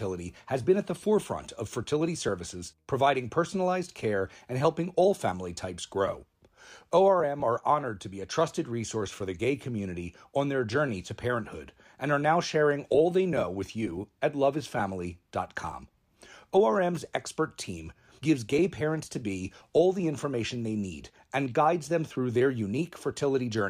Fertility has been at the forefront of fertility services, providing personalized care and helping all family types grow. ORM are honored to be a trusted resource for the gay community on their journey to parenthood and are now sharing all they know with you at loveisfamily.com. ORM's expert team gives gay parents to be all the information they need and guides them through their unique fertility journey,